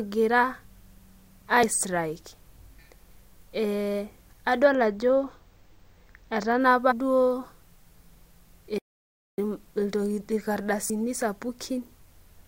logira ai strike. Adol ajo etanapa duo irkadasini sapukin,